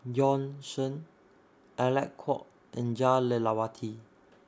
Bjorn Shen Alec Kuok and Jah Lelawati